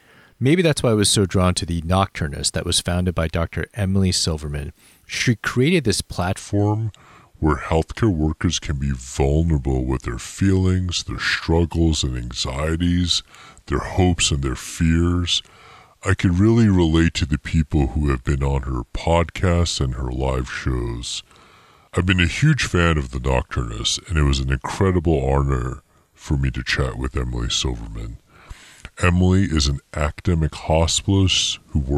Maybe that's why I was so drawn to the Nocturnist that was founded by Dr. Emily Silverman. She created this platform where healthcare workers can be vulnerable with their feelings, their struggles and anxieties, their hopes and their fears. I could really relate to the people who have been on her podcasts and her live shows. I've been a huge fan of The Nocturnist, and it was an incredible honor for me to chat with Emily Silverman. Emily is an academic hospitalist who